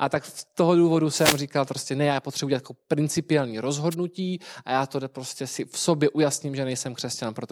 A tak z toho důvodu jsem říkal prostě, ne, já potřebuji dělat jako principiální rozhodnutí a já to prostě si v sobě ujasním, že nejsem křesťan, protože